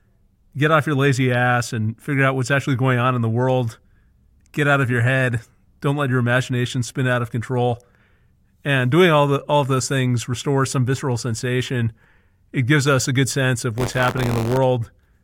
get off your lazy ass and figure out what's actually going on in the world, get out of your head, don't let your imagination spin out of control. And doing all the all of those things restores some visceral sensation. It gives us a good sense of what's happening in the world,